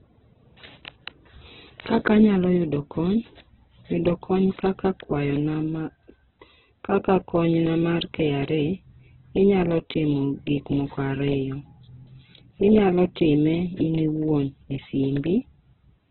Kaka anyalo yudo kony, yudo kony kaka kwayo na ma, kaka kony na mar KRA, inyalo timo gik moko ariyo. Inyalo time in iwuon e simbi